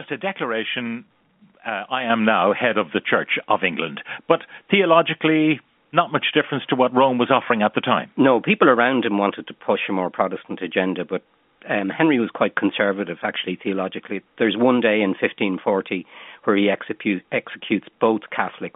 a declaration uh, I am now head of the Church of England. But theologically, not much difference to what Rome was offering at the time. No, people around him wanted to push a more Protestant agenda, but um, Henry was quite conservative, actually, theologically. There's one day in 1540 where he execute, executes both Catholics